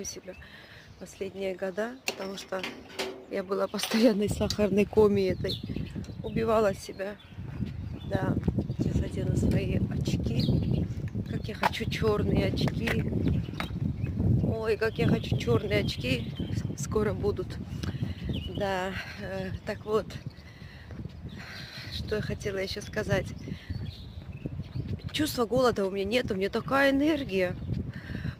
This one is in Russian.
у себя последние года, потому что я была постоянной сахарной коми этой. Убивала себя. Да, сейчас одену свои очки. Как я хочу черные очки. Ой, как я хочу черные очки. Скоро будут. Да, э, так вот, что я хотела еще сказать. Чувства голода у меня нет, у меня такая энергия.